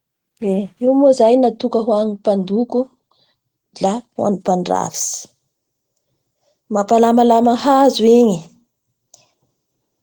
Eee! Io moa zay natoka ho an'ny mpandoko la ho an'ny mpandrafitsy, mampalamalama hazo igny.